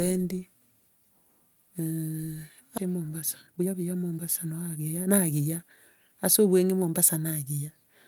ndie, inche mombasa, buya buya mombasa naro agiya, na agiya, ase obweng'e mombasa na agiya.